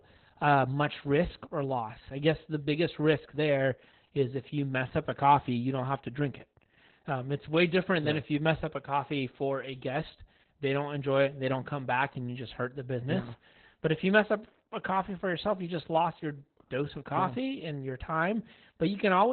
uh, much risk or loss. I guess the biggest risk there is if you mess up a coffee, you don't have to drink it. Um, it's way different yeah. than if you mess up a coffee for a guest. They don't enjoy it, they don't come back, and you just hurt the business. Yeah. But if you mess up a coffee for yourself, you just lost your dose of coffee yeah. and your time, but you can always